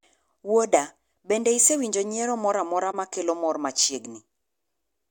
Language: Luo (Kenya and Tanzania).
Wuoda, bende isewinjo nyiero moro amora ma kelo mor machiegni